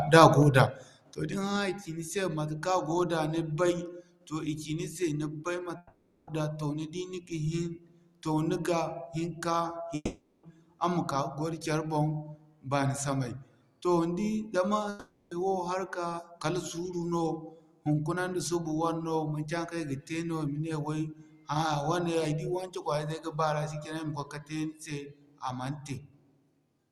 daa go da. Toh da ni hã i ci ni se matekaŋ a go da ni bay, toh i ci ni se ni bay matekaŋ da toh ni di ni ga hin, toh ni ga hin ka araŋ ma ka gwaro care boŋ baani samay. Toh ni di, zama wo haraka kala suuru no, hunkuna nda suba wane no manci haŋkaŋ i ga te no i ma ne way a'a wane ay di wance kwaara ize ay ga baara shikenan i ma koy ka te ni se, a mana te.